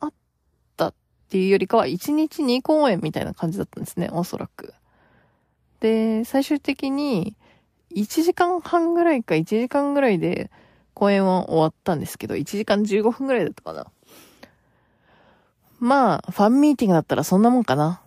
あったっていうよりかは、1日2公演みたいな感じだったんですね、おそらく。で、最終的に、1時間半ぐらいか1時間ぐらいで公演は終わったんですけど、1時間15分ぐらいだったかな。まあ、ファンミーティングだったらそんなもんかなっ